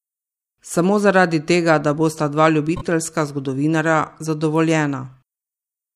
Samo zaradi tega, da bosta dva ljubiteljska zgodovinarja zadovoljena.